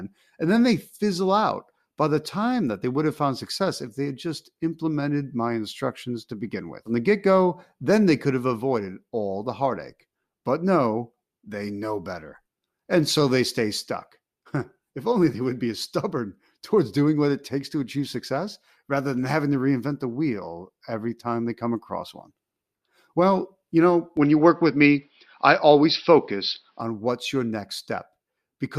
and then they fizzle out by the time that they would have found success if they had just implemented my instructions to begin with. the get go, then they could have avoided all the heartache. But no, they know better. And so they stay stuck. if only they would be as stubborn towards doing what it takes to achieve success rather than having to reinvent the wheel every time they come across one. Well, you know, when you work with me, I always focus on what's your next step